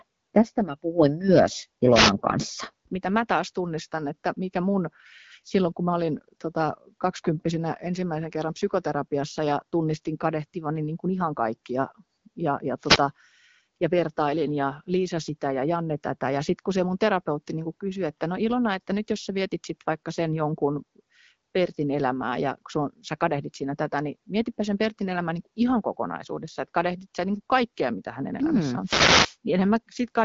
Tästä mä puhuin myös Ilonan kanssa mitä mä taas tunnistan, että mikä mun silloin, kun mä olin tota, kaksikymppisenä ensimmäisen kerran psykoterapiassa ja tunnistin kadehtivani niin kuin ihan kaikkia ja, ja, tota, ja vertailin ja Liisa sitä ja Janne tätä. Ja sitten kun se mun terapeutti niin kuin kysyi, että no Ilona, että nyt jos sä vietit sit vaikka sen jonkun Pertin elämää ja kun sun, sä kadehdit siinä tätä, niin mietipä sen Pertin elämää niin kuin ihan kokonaisuudessa, että kadehdit sä niin kuin kaikkea, mitä hänen elämässä mm. on. Mm niin enhän mä sit